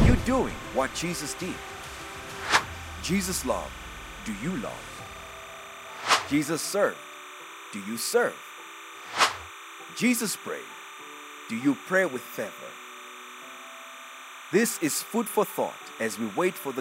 you doing what Jesus did? Jesus loved. Do you love? Jesus served. Do you serve? Jesus prayed. Do you pray with fervor? This is food for thought as we wait for the